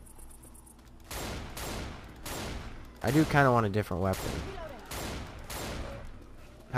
I do kind of want a different weapon.